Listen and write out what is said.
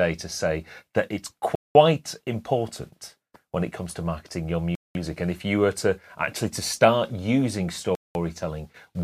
to say that it's quite important when it comes to marketing your music and if you were to actually to start using storytelling